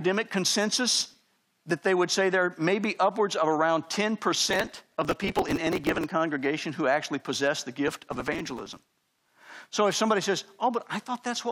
academic consensus that they would say there may be upwards of around 10% of the people in any given congregation who actually possess the gift of evangelism. So if somebody says, Oh, but I thought that's what